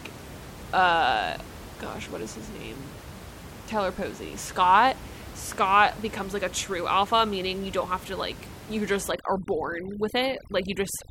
uh gosh what is his name Tyler Posey. Scott, Scott becomes like a true alpha, meaning you don't have to like you just like are born with it. Like you just